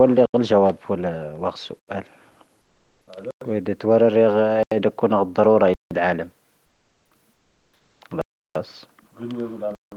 ⵇⵓⵍ ⴷⴰ ⵙⴰⵡⴰⵉⵜ ⴻⵍ ⵊⴰⵡⴰⴱ ⵡⴰⵙ ⵙⵓⴰⵍ ⵡⴰⵜⵜⴻⵔⴻ ⵡⴰⵔⴻ ⴳⴰⵉ ⵇⵓⵏⴰ ⴷⴰⵔⴰⵔⵉ ⴰⵍⴰⵎ ⴽⵀⴰⵍⴰⵙ